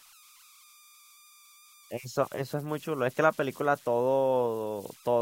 Eso, eso es muy chulo. Es que la película todo, todo